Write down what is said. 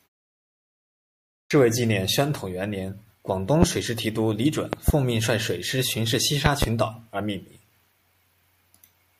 是为纪念宣统元年广东水师提督李准奉命率水师巡视西沙群岛而命名。